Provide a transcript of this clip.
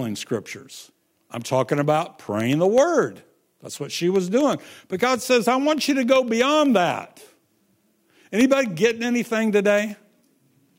scriptures. I'm talking about praying the word. That's what she was doing. But God says, I want you to go beyond that. Anybody getting anything today?